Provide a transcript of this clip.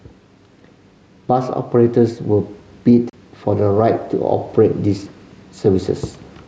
bus operators will bid for the right to operate these services